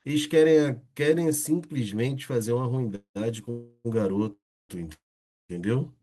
Eles querem, a- querem simplesmente fazer uma ruindade com o garoto, entendeu?